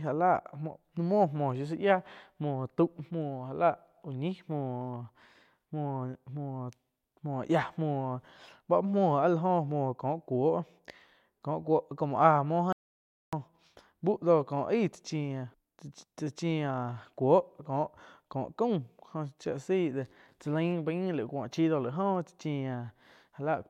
já la ni muo muho záh yiá muoh tau muoh já la uh ñi, muoh-muoh-muoh-mouh yiáh muoh báh mu mouh áh la joh uoh có cuoh, cuoh como áh muoh joh, buh dó cóh aig tsá chía, tsá chía cuoh có caum joh shía la zaih de cháh lain bain cou chi do laig oh tsáh chíah já láh